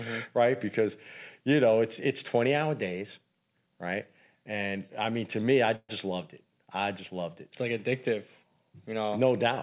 mm-hmm. right? Because, you know, it's it's 20 hour days, right? And I mean, to me, I just loved it. I just loved it. It's like addictive, you know. No doubt.